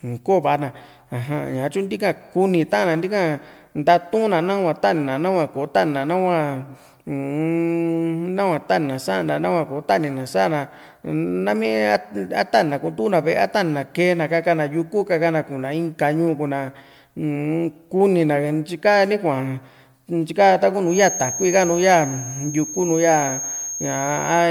un kò´o va´a na ja ñatyu ntika kunii taán ntiká ntatuna nahua tani na nahua kò´o tanina nahua uu-n nahua tanina sa´a na nahua kò´o tanina sa´a na mnami a tanina kuntu na ve´e a na kee na kakana yuku kakana kuna inka ñuu ku´na uu-m kunina ntyi ka niku´a ntyi ka´a takunu yaa takui takunu ya yuku nùù ya ñaa